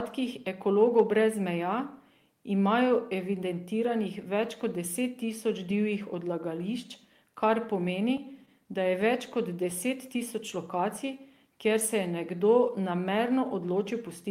podatkih Ekologov brez meja imajo evidentiranih več kot deset tisoč divjih odlagališč, kar pomeni, da je več kot deset tisoč lokacij, kjer se je nekdo namerno odločil pustiti